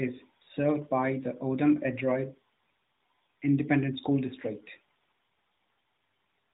is served by the Odem-Edroy Independent School District.